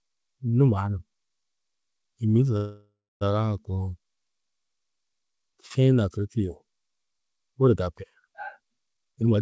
nû mannu hîmi tudagaã koo šiĩ nakiri tîyo. Budi dakuru, yunu muro du